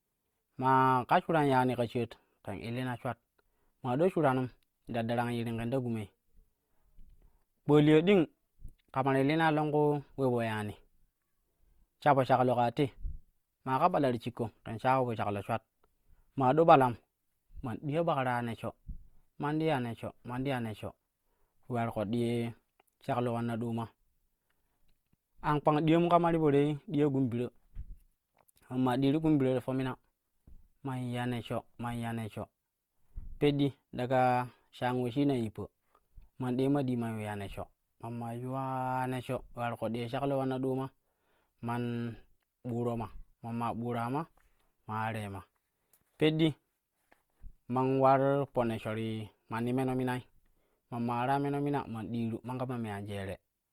maa ka shuran yani ka shaat ƙen illina shulat maa do shuranun daddarangin yirim ken ta gumei kpaliya dinga, kama ti illinai longku ule po yani sha po shaklo kaa te maa ka ɓala ti shikko ken shako po shaklo shwat maa ɗo ɓalam man diya ɓak tu ya neshsho, man ti ya neshsho man ti ya neshsho ule ular koɗɗi ye laklo ulanna ɗooma, am kpang diyomu kama ti po tei diya gun biro, ma maa dii ti gum biro ti fomna, man ya neshsho man ya neshsho, peddi daga shan uleshina yippa man ɗeema dii man yiu ya neshsho ma maa yuuwa neshsho ule ular koddi ye shaklo ulamma ɗooma man ɓuuro ma ma maa ɓura ma man ula reema. Peddi man ular po neshsho ti manni meno minai man ma ulara meno mima man diiru ma kama me an jere.